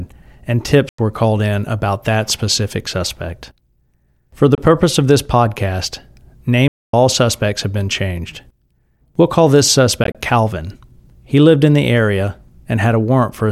and tips were called in about that specific suspect. For the purpose of this podcast, names all suspects have been changed. We'll call this suspect Calvin. He lived in the area and had a warrant for a